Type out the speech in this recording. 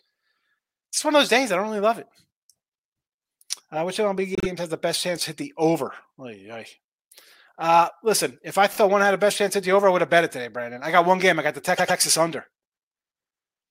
it's one of those days. I don't really love it. Uh, which MLB games has the best chance to hit the over? Oy, oy. Uh, listen, if I thought one had a best chance at the over, I would have bet it today, Brandon. I got one game. I got the Texas under.